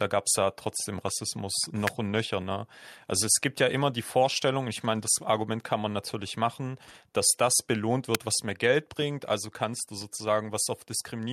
da gab es ja trotzdem Rassismus noch und nöcher. Ne? Also es gibt ja immer die Vorstellung, ich meine, das Argument kann man natürlich machen, dass das belohnt wird, was mehr Geld bringt. Also kannst du sozusagen was auf Diskriminierung